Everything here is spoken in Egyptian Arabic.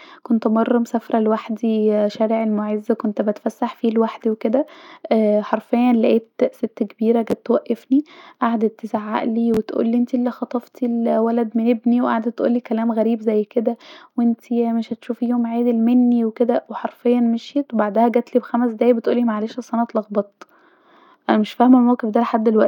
كنت مره مسافره لوحدي شارع المعز كنت بتفسح فيه لوحدي وكدا ااا حرفيا لاقيت ست كبيره جت توقفني وتقولي انتي الي وقعدت تقولي انتي الي خطفتي الولد من ابني وقعدت تقولي كلام غريب زي كدا تزعقلي وتقولي انتي الي خبطيني وقعدت تقولي كلام غريب زي كدا وانتي مش هتشوفي يوم عدل مني وحرفيا مشيت وبعدها جت بخمس دقايق تقولي معلش اصل انا اتغلبت يعني مش فاهمه الموقف ده لحد دلوقتي